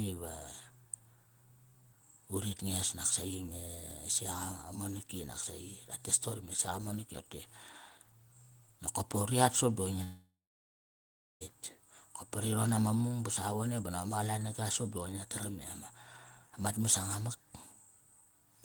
diva, urit nges naksaqi me seqa a monaki naksaqi. Rates toqori me seqa monaki roqote, nokop pa uri at soqop di qoir ngi etki. Kop pa ri ron nama mung ba savavone ba nop ama qalanga soqop di qoi ngia taram i ama, amat mas anga mak.